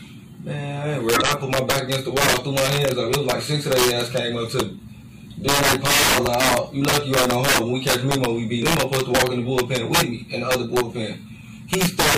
man, I ain't worried that. I put my back against the wall, threw my hands up. It was like six of their ass came up to me. Then they paused, like, oh, you lucky you ain't no hoe. When we catch Memo, we beating Memo supposed to walk in the bullpen with me and the other bullpen. He stood